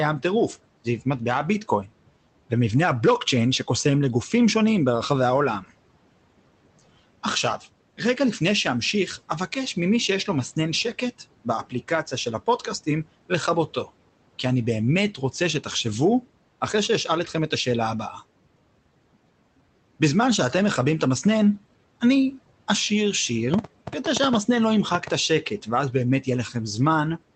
קיים טירוף סביב מטבע הביטקוין, ומבנה הבלוקצ'יין שקוסם לגופים שונים ברחבי העולם. עכשיו, רגע לפני שאמשיך, אבקש ממי שיש לו מסנן שקט באפליקציה של הפודקאסטים לכבותו, כי אני באמת רוצה שתחשבו אחרי שאשאל אתכם את השאלה הבאה. בזמן שאתם מכבים את המסנן, אני אשיר שיר, כדי שהמסנן לא ימחק את השקט, ואז באמת יהיה לכם זמן